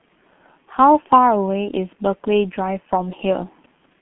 how far away is Burghley Drive from here